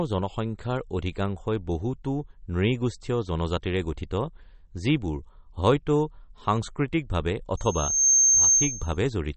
জনসংখ্যাৰ অধিকাংশই বহুতো নৃগোষ্ঠীয় জনজাতিৰে গঠিত, যিবোৰ হয়তো সাংস্কৃতিকভাৱে অথবা ভাষিকভাৱে জড়িত।